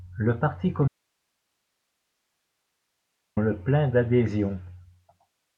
Le parti le plein d'adhésions.